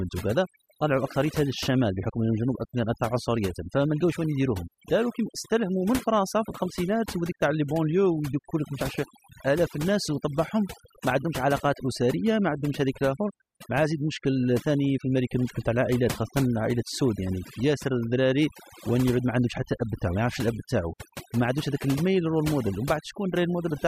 وكذا طلعوا اكثريتها للشمال بحكم ان الجنوب كان اكثر عنصريه فما لقاوش وين يديروهم داروا كيما استلهموا من فرنسا في الخمسينات وذيك تاع لي بونليو ويدكوا لك مش عارف الاف الناس وطبعهم ما عندهمش علاقات اسريه ما عندهمش هذيك الاخر مع زيد مشكل ثاني في امريكا المشكل تاع العائلات خاصه العائلات السود يعني في ياسر الذراري وان يعود ما عندوش حتى اب تاعو ما يعرفش الاب تاعو فما عندوش هذاك الميل رول موديل ومن بعد شكون رول موديل